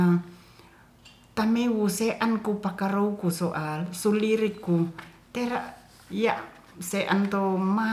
tamewu se'an kupaka roukus soal sulirikku tera' ya' se'an tou ma